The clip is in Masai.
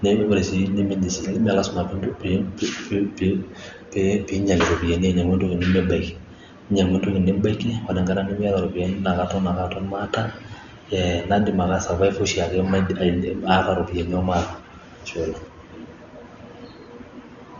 nemelasima sii ping'ial iropiyiani ainyang'u entoki nimibaki inyang'u entoki nibaki, ore engata nimiata iropiyiani naakanidim ake ai survivor ooshiake ata iropiyiani omaata.